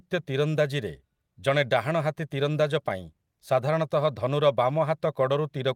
ତୀରନ୍ଦାଜିରେ, ଜଣେ ଡାହାଣହାତି ତୀରନ୍ଦାଜ ପାଇଁ ସାଧାରଣତଃ ଧନୁର ବାମ ହାତ କଡ଼ରୁ ତୀରକୁ